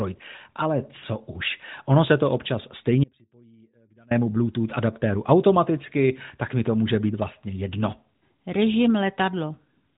Ale co už. Ono se to občas stejně danému Bluetooth adaptéru automaticky, tak mi to může být vlastně jedno. Režim letadlo.